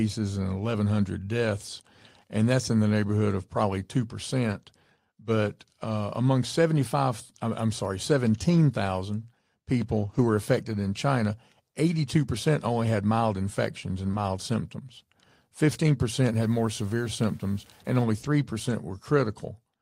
cases and 1,100 deaths, and that's in the neighborhood of probably 2%. But uh, among 75, I'm sorry, 17,000 people who were affected in China, 82% only had mild infections and mild symptoms. 15% had more severe symptoms, and only 3% were critical.